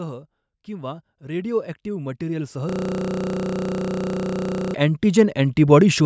किंवा radioactive मटेरियलसह antigen antibody